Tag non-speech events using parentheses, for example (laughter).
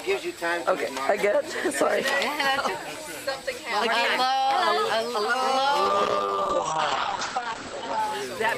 gives you time to Okay, again? (laughs) Sorry. Something happened. Again. Hello. Hello. Hello. That